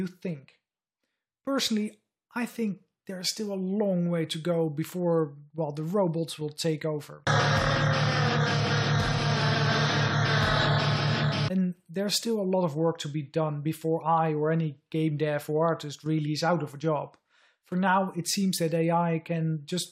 think? Personally, I think there's still a long way to go before, well, the robots will take over. And there's still a lot of work to be done before I or any game dev or artist really is out of a job. For now, it seems that AI can just